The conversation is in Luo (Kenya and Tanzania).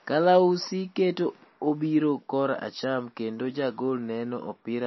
Kalausi keto obiro kora cham kendo Jagol neno opira